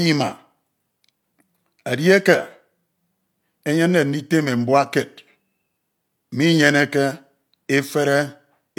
e ima, edieke eyemde nditeme mbuak kied minyeneke efene